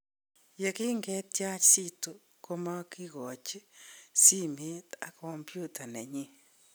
Ye king kityach Zitto, makikachi simet ak kompyutait nenyi